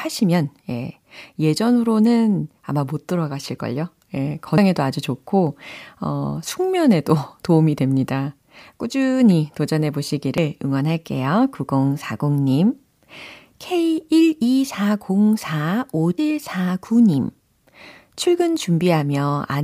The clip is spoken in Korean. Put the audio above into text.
하시면, 예, 예전으로는 아마 못 돌아가실걸요? 예, 건강에도 아주 좋고, 어, 숙면에도 도움이 됩니다. 꾸준히 도전해 보시기를 응원할게요. 9040님. K124045749님. 출근 준비하며